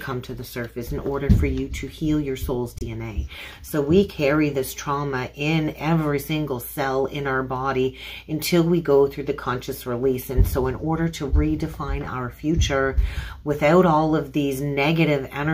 come to the surface in order for you to heal your soul's DNA. So we carry this trauma in every single cell in our body until we go through the conscious release. And so in order to redefine our future without all of these negative